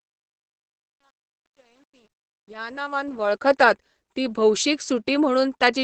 अंबेडकर जयंती वा भीम जयंती ह्या नांवान वळखतात ती भौशीक सुटी म्हणून ताची